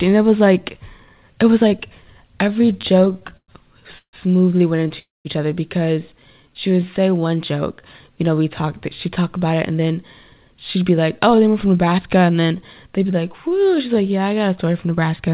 and it was like it was like every joke smoothly went into each other because she would say one joke you know we talked she'd talk about it and then she'd be like oh they were from nebraska and then they'd be like whoo she's like yeah i got a story from nebraska